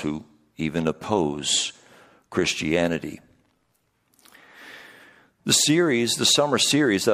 who even oppose Christianity. The series, the summer series that